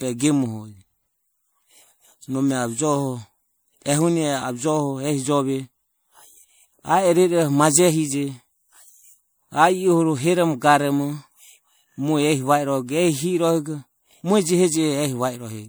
behe gemuje nome ave joho na ehi jove ie eroeroho majeheje ie ae huro heromo garomo mue ehi va i rohego mue jehojeho ehi va i rohego